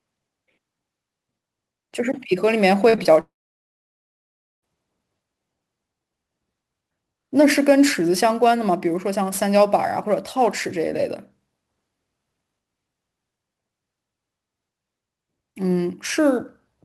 就是笔盒里面会比较那是跟尺子相关的吗？比如说像三角板儿啊，或者套尺这一类的。嗯，是